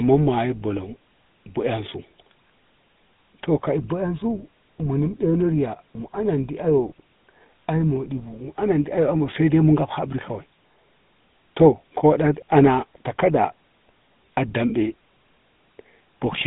amma mayen bolo be`en su to ko be`en su muni ɗeno riya mu anandi eyo ai moɗi bu mu anandi ayo sai dai mu gaf habri kawai to ko dag ana ta kada a damɗe bok